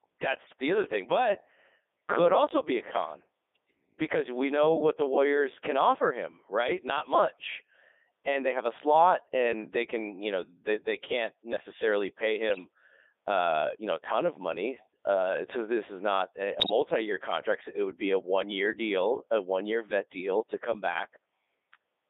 that's the other thing. But could also be a con because we know what the Warriors can offer him, right? Not much. And they have a slot and they can, you know, they, they can't necessarily pay him uh, you know, a ton of money. Uh, it says this is not a, a multi-year contract. So it would be a one-year deal, a one-year vet deal to come back.